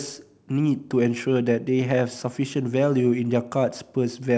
thus need to ensure that they have sufficient value in their card's purse